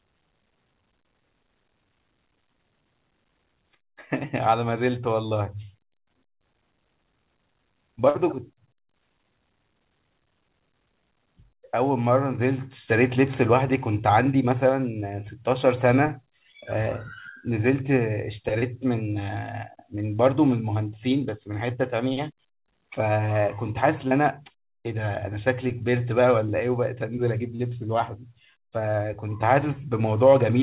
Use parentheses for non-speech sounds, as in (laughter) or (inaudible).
(laughs) على ما زلت والله برضو اول مره نزلت اشتريت لبس لوحدي كنت عندي مثلا 16 سنه آه، نزلت اشتريت من آه، من برضو من مهندسين بس من حته تانية فكنت حاسس ان انا ايه ده انا شكلي كبرت بقى ولا ايه وبقيت انزل اجيب لبس لوحدي فكنت حاسس بموضوع جميل